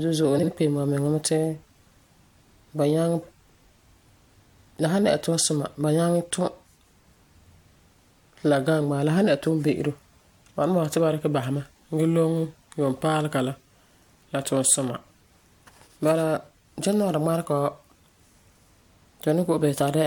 zo'e zo'e ni kpeŋɛ bamia mɛ ti ba nyaŋɛ, la san dɛna tuunsuma ba nyaŋɛ tum ti la gaŋɛ bala. La san dɛna tuunbe'ero, ba ni bɔta ti ba dikɛ basɛ mɛ gee loŋe yuumpaalɛ la la tuunsuma. Bala January ŋmarega wa tu ni kɔ'ɔm bisɛ ti a dɛna